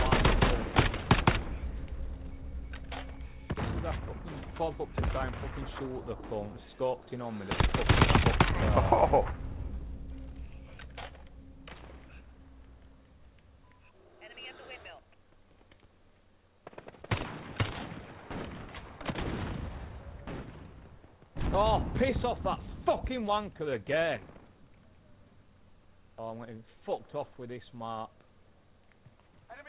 fucking This is a fucking pop up to try and fucking shoot the cunt, scoped in on me, the fucking fucking oh. Oh, piss off that fucking wanker again. Oh, I'm getting fucked off with this map.